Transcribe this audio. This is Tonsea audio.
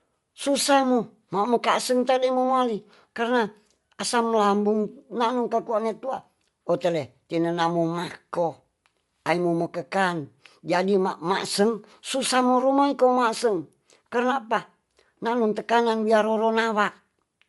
susa mo mamo kasen tade mo mali karna asam lambung nanum ka kua ne tua o tele tine namung ma ko aimo mo kekan jadi ma maisen susa mo rumai ko maseng kerna apa nanun tekanan wia roro nawa